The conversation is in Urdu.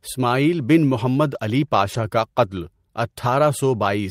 اسماعیل بن محمد علی پاشا کا قتل، اٹھارہ سو بائیس